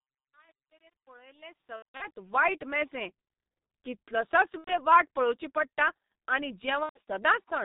आयजमेरेन पळयल्लें सगळ्यांत वायट मॅस हें. कितलोसोच वाट पळोवची पडटा आनी जेवण सदांच थंड.